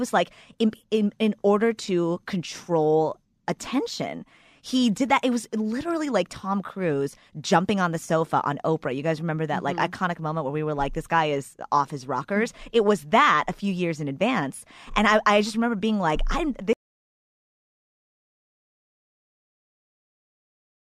was like in in, in order to control attention he did that. It was literally like Tom Cruise jumping on the sofa on Oprah. You guys remember that mm-hmm. like iconic moment where we were like, this guy is off his rockers. Mm-hmm. It was that a few years in advance. And I, I just remember being like, I'm, this way,